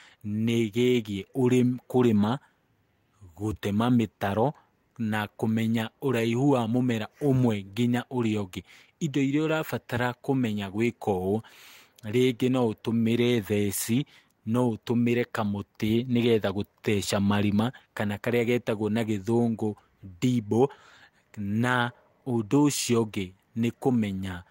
nĩ gĩgiĩ kũrĩma, gũtema mĩtaro, na kũmenya ũraihu wa mũmera ũmwe nginya ũrĩa ũngĩ, indo iria ũrabatara kũmenya gwĩka ũũ , rĩngĩ no ũtũmĩre theci , no ũtũmĩre kamũti nĩgetha gũtheca marima, karĩa getagwo na gĩthũngũ dible , na ũndũ ũcio ũngĩ nĩ kũmenya